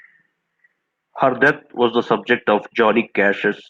Her death was the subject of Johnny Cash's